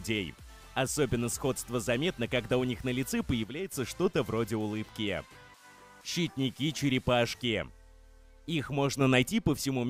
людей. Особенно сходство заметно, когда у них на лице появляется что-то вроде улыбки. Щитники-черепашки. Их можно найти по всему